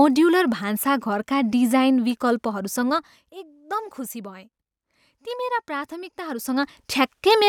Modular भान्साघरका design विकल्पहरूसँग एकदम खुसी भएँ। ती मेरा प्राथमिकताहरूसँग ठ्याक्कै